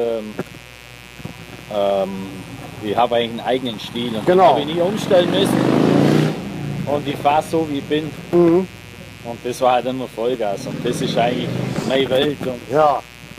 Ähm, ähm, ich habe eigentlich einen eigenen Stil und genau. den habe ich nie umstellen müssen. Und ich fahre so, wie ich bin. Mhm. Und das war halt immer Vollgas und das ist eigentlich meine Welt. Und ja,